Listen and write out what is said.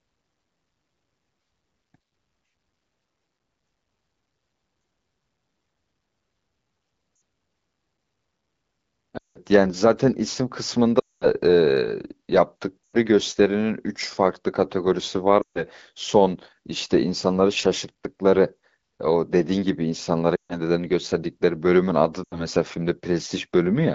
Evet. Yani zaten isim kısmında da e, yaptıkları gösterinin üç farklı kategorisi var ve son işte insanları şaşırttıkları e, o dediğin gibi insanlara kendilerini gösterdikleri bölümün adı mesela filmde Prestij bölümü ya.